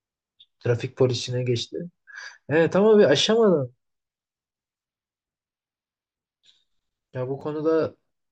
Trafik polisine geçti. Evet ama bir aşamadım. Ya bu konuda